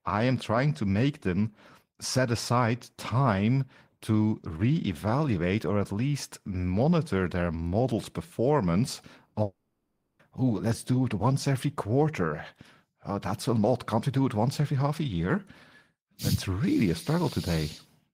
I am trying to make them set aside time to reevaluate or at least monitor their model's performance oh, let's do it once every quarter. Oh, that's a lot. Can't we do it once every half a year? That's really a struggle today.